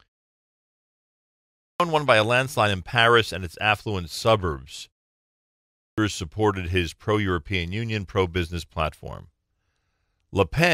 won by a landslide in Paris and its affluent suburbs, voters supported his pro-European Union, pro-business platform. Le Pen's